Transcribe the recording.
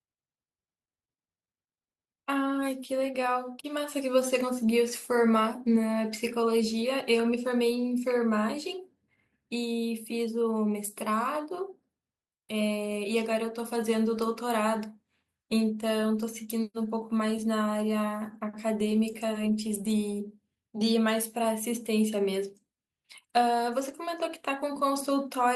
Ai, que legal. Que massa que você conseguiu se formar na psicologia. Eu me formei em enfermagem e fiz o mestrado, eh, e agora eu tô fazendo o doutorado. Então, estou seguindo um pouco mais na área acadêmica antes de, de ir mais para assistência mesmo. Ah, Você comentou que está com consultório,